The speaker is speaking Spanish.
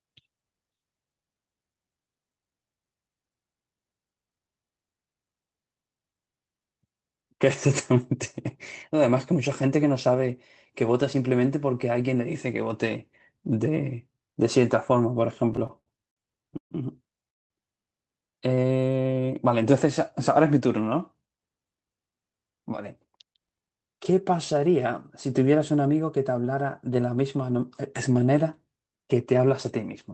Que exactamente. No, Además que mucha gente que no sabe que vota simplemente porque alguien le dice que vote de, de cierta forma, por ejemplo. Ujú. Eh, vale, entonces o sea, ahora es mi turno, ¿no? Vale. ¿Qué pasaría si tuvieras un amigo que te hablara de la misma no- eh, es manera que te hablas a ti mismo?